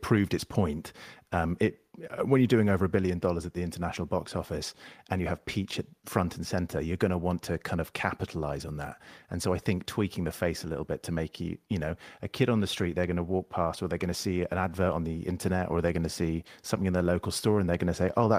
proved its point. Um, it uh, when you're doing over a billion dollars at the international box office and you have Peach at front and center, you're going to want to kind of capitalize on that. And so I think tweaking the face a little bit to make you, you know, a kid on the street, they're going to walk past or they're going to see an advert on the internet or they're going to see something in their local store and they're going to say, oh, that's